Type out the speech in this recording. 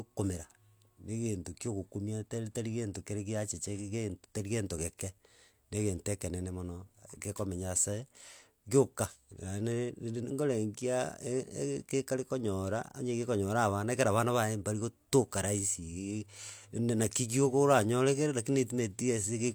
gegokomera, na egento kia ogokumia tari tari gento kere giachecha ige gento tari gento geke, na egento ekenene mono, egekomenya ase gioka, naendeee riri nkorengiaa e- e ekekare konyora, onye gekonyora abana, ekere abana baye mbarigotoka rahisi iiigiii, naki gioka oranyore kere lakini timaeti ase